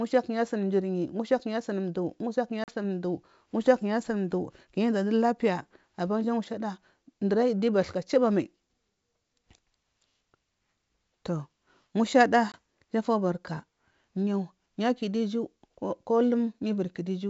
kuyi asunmgiryi musha kuyi asun mdu musha kuyi asun mdu kuyi indadu lapiya abanja mushada ndurayi diu bathuka chibamal toh mushada ijutobarka niyu akidu iju kolum niyu iviri kidu iju